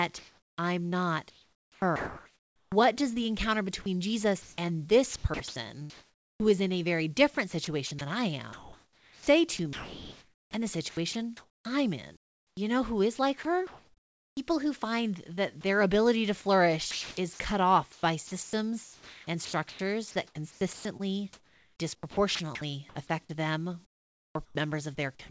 that I'm not her? What does the encounter between Jesus and this person who is in a very different situation than I am say to me, and the situation I'm in. You know who is like her? People who find that their ability to flourish is cut off by systems and structures that consistently, disproportionately affect them or members of their